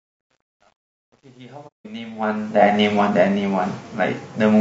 Forrest-Gump okay okay how about you name one then I name one then I name one like the